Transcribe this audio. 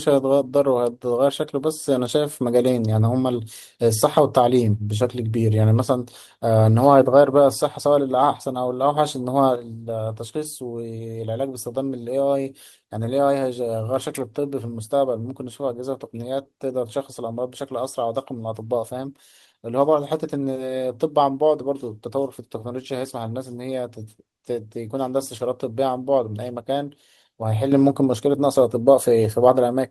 هيتغير وهتغير شكله بس انا شايف مجالين يعني هما ال- الصحة والتعليم بشكل كبير يعني مثلا آه ان هو هيتغير بقى الصحة سواء للأحسن او الأوحش ان هو التشخيص والعلاج باستخدام ال AI يعني ال AI هيغير شكل الطب في المستقبل ممكن نشوف أجهزة وتقنيات تقدر تشخص الأمراض بشكل أسرع ودقيق من الأطباء فاهم اللي هو برضه حتة إن الطب عن بعد برضه التطور في التكنولوجيا هيسمح للناس إن هي تت- ت- يكون عندها استشارات طبية عن بعد من أي مكان وهيحل ممكن مشكلة نقص الأطباء في في بعض الأماكن